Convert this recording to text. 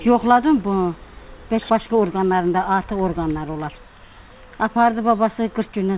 yoxladım bunu. Bəşəm başqa orqanlarında artıq orqanlar olar. Apardı babası 40 gündən